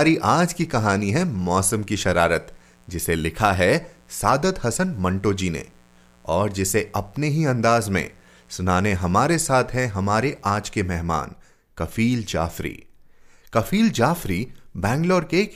आज की कहानी है मौसम की शरारत जिसे लिखा है सादत हसन मंटो जी ने और जिसे अपने ही अंदाज में सुनाने हमारे साथ हैं हमारे आज के मेहमान कफील जाफरी कफील जाफरी बैंगलोर के एक